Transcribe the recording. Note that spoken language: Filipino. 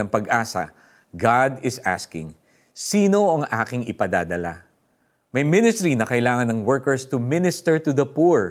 ng pag-asa. God is asking, Sino ang aking ipadadala? May ministry na kailangan ng workers to minister to the poor.